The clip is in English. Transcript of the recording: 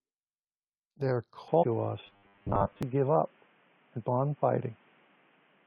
They're calling to us not to give up and on fighting!